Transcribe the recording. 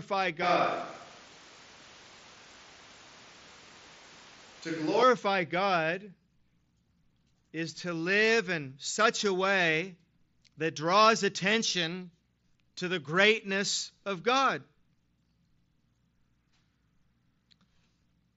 God? To glorify God is to live in such a way that draws attention to the greatness of God.